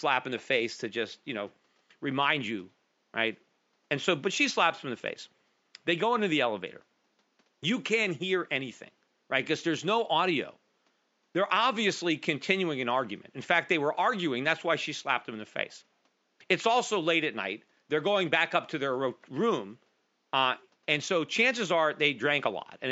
slap in the face to just, you know, remind you, right? And so, but she slaps him in the face. They go into the elevator. You can't hear anything, right? Because there's no audio. They're obviously continuing an argument. In fact, they were arguing. That's why she slapped him in the face. It's also late at night. They're going back up to their room uh, and so chances are they drank a lot. And